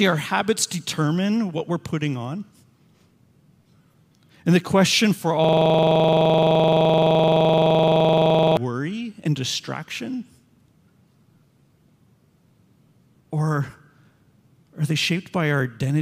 our habits determine what we're putting on. And the question for all worry and distraction? Or are they shaped by our identity